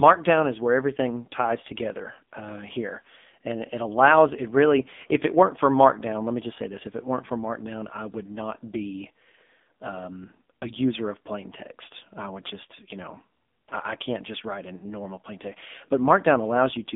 Markdown is where everything ties together uh, here. And it allows, it really, if it weren't for Markdown, let me just say this if it weren't for Markdown, I would not be um, a user of plain text. I would just, you know, I can't just write in normal plain text. But Markdown allows you to